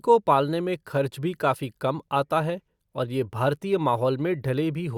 इनको पालने में खर्च भी काफी कम आता है, और ये भारतीय माहौल में ढ़ले भी